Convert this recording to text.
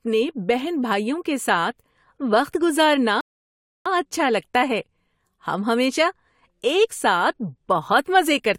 اپنے بہن بھائیوں کے ساتھ وقت گزارنا اچھا لگتا ہے۔ ہم ہمیشہ ایک ساتھ بہت مزے